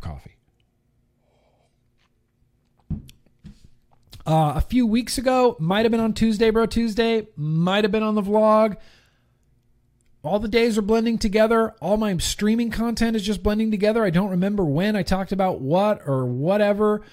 coffee. Uh, a few weeks ago, might have been on Tuesday, Bro Tuesday, might have been on the vlog. All the days are blending together. All my streaming content is just blending together. I don't remember when I talked about what or whatever,